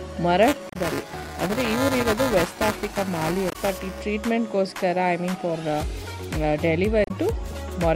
ಮರಟ್ಟೋದಲ್ಲಿ ಅಂದರೆ ಇವರಿರೋದು west Africa ಮಾಲಿಯಲ್ಲಿ ಬಟ್ ಈ ಟ್ರೀಟ್ಮೆಂಟ್ಗೋಸ್ಕರ I mean for delivery to